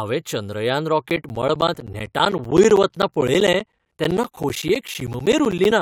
हांवें चंद्रयान रॉकेट मळबांत नेटान वयर वतना पळयलें, तेन्ना खोशयेक शीममेर उरलीना.